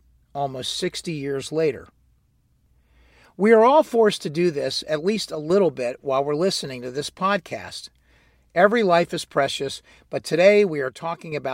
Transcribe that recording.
almost 60 years later. We are all forced to do this at least a little bit while we're listening to this podcast. Every life is precious, but today we are talking about